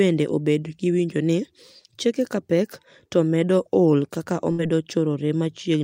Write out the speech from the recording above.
bende obed gi winjo ni chiege ka pek to medo ol kaka omedo chorore machiegni